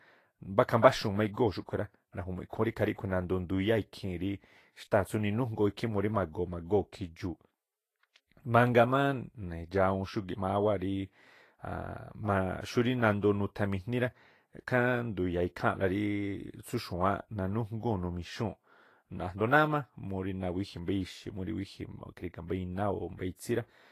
mbá khambáxuuñ má igóo̱ xúꞌkhui̱ rá, naju̱mu̱ꞌ ikhúún ri ikhaa ríꞌkhui̱ nandoo nduyáa̱ ikhii̱n rí xtáa̱ tsú ninujngoo̱ ikhí murí ma̱goo magoo̱ khidxuu̱. Mangaa má nidxa̱wuu xúgi̱ꞌ máwáa̱ rí aannꞌ maaꞌ xúrí nandoo nuthamijní rá khá nduyaa̱ ikháa̱nla ri tsú wu̱wáánꞌ najnúgúu̱n numi̱xúu̱nꞌ a̱jndo̱o náá má murí náa̱ wíji̱ mbá ixi̱, murí kriga̱ mbá iná o̱ mbá itsí rá,